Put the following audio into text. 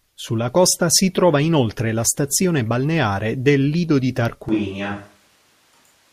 Sulla costa si trova inoltre la stazione balneare del Lido di Tarquinia.